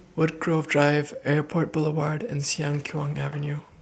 Woodgrove Drive Airport Boulevard and Siang Kuang Avenue